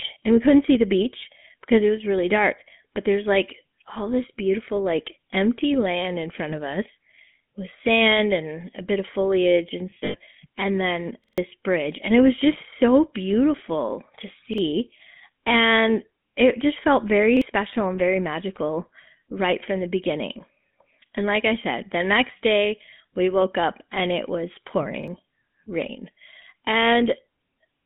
And we couldn't see the beach because it was really dark. But there's like all this beautiful, like empty land in front of us with sand and a bit of foliage and stuff and then this bridge. And it was just so beautiful to see. And it just felt very special and very magical right from the beginning. And like I said, the next day we woke up and it was pouring rain. And